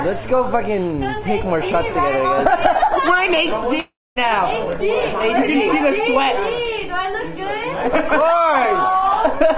Let's go fucking take more shots together, guys. I'm now. HD. Hey, you can see the sweat. Do I look good? Of course. I look good